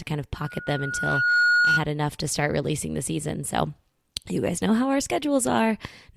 to kind of pocket them until I had enough to start releasing the season. So you guys know how our schedules are.